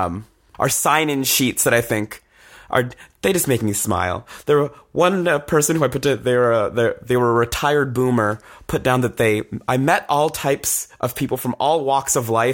um, our sign-in sheets that I think are they just make me smile. There were one uh, person who I put to, they were uh, they were a retired boomer put down that they I met all types of people from all walks of life